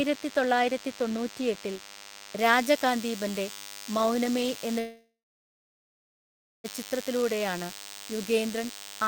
ആയിരത്തിതൊള്ളായിരത്തിതൊണ്ണൂറ്റിഎട്ടില്‍ രാജകാന്തീബന്‍റെ മൗനമേ എന്ന ചിത്രത്തിലൂടെയാണ് യുഗേന്ദ്രൻ ആദ്യമായി അഭിനയിക്കേണ്ടിയിരുന്നത്,